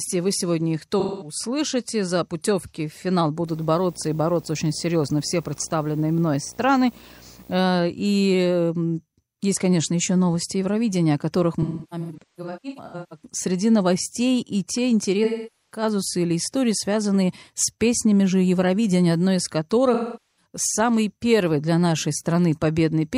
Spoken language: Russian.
вы сегодня их тоже услышите. За путевки в финал будут бороться и бороться очень серьезно все представленные мной страны. Э, и есть, конечно, еще новости Евровидения, о которых мы с вами поговорим. Э, среди новостей и те интересные казусы или истории, связанные с песнями же Евровидения, одной из которых Самой первой для нашей страны победной